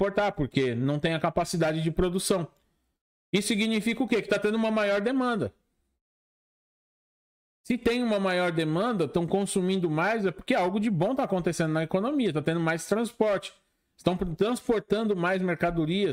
importar, porque não tem a capacidade de produção. Isso significa o quê? Que está tendo uma maior demanda. Se tem uma maior demanda, estão consumindo mais, é porque algo de bom está acontecendo na economia, está tendo mais transporte. Estão transportando mais mercadorias,